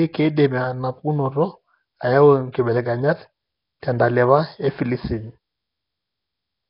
keidim enapukunoto ayau inkibelekenyat tentalipa eFLCNe.